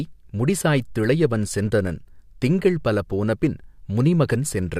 முடிசாய்த்திளையவன் சென்றனன் திங்கள்பலபோனபின் முனிமகன் சென்ற.